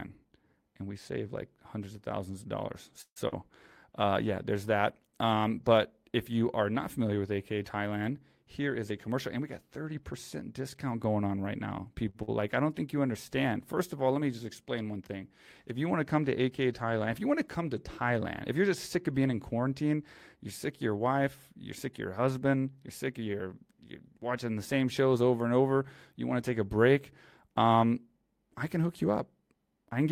and we save like hundreds of thousands of dollars. So, uh, yeah, there's that. Um, but if you are not familiar with AK Thailand, here is a commercial, and we got 30% discount going on right now, people. Like, I don't think you understand. First of all, let me just explain one thing. If you want to come to AK Thailand, if you want to come to Thailand, if you're just sick of being in quarantine, you're sick of your wife, you're sick of your husband, you're sick of your, you're watching the same shows over and over, you want to take a break, um, I can hook you up I can get